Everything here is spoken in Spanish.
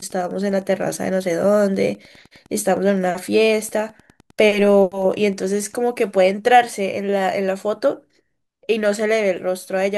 estábamos en la terraza de no sé dónde, estábamos en una fiesta, pero, y entonces como que puede entrarse en la, en la foto y no se le ve el rostro a ella